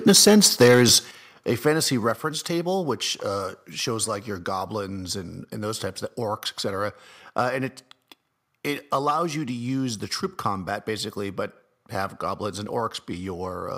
in a sense. There's a fantasy reference table, which uh, shows like your goblins and, and those types of orcs, etc. Uh, and it it allows you to use the troop combat basically, but have goblins and orcs be your uh,